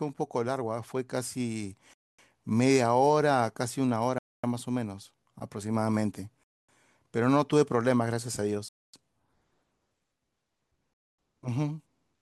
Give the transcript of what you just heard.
un poco largo, ah, Fue casi media hora, casi una hora más o menos, aproximadamente. Pero no tuve problemas, gracias a Dios. Ujú.